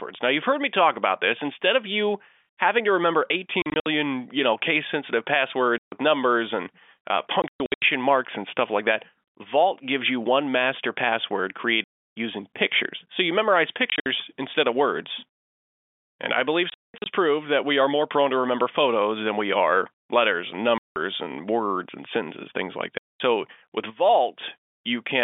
Now, you've heard me talk about this. Instead of you having to remember 18 million, you know, case sensitive passwords with numbers and uh, punctuation marks and stuff like that, Valt gives you one master password created using pictures. So you memorize pictures instead of words. And I believe science has proved that we are more prone to remember photos than we are letters and numbers and words and sentences, things like So with Valt, you can